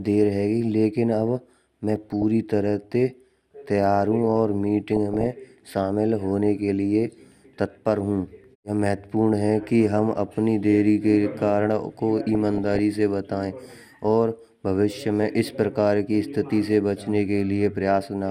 लेकिन अब मैं पूरी तरह ते तैयार हूँ और मीटिंग में शामिल होने के लिए तत्पर हूँ। यह महत्वपूर्ण है कि हम अपनी देरी के कारणों को ईमानदारी से बताएं और भविष्य में इस प्रकार की स्थिति से बचने के लिए प्रयास ना